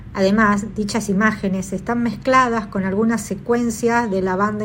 Además, dichas imágenes están mezcladas con algunas secuencias de la banda